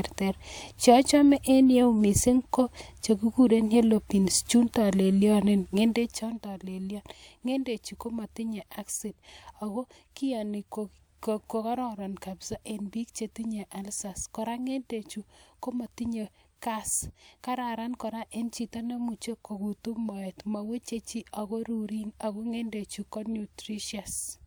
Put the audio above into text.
terter. Che ochome en yu mising ko che kiguren yellow beans chun tolelyon, ng'endek chon tolelyon. Ng'endechu komotinye acid ago kiyoni ko kororon kabisa en biik che tinye ulcers. Kora, ng'endechu komatinye gas kororon kora en chito nemuche kogutu moet, moweche chi ago ruruin ago ng'endechu ko nutritious.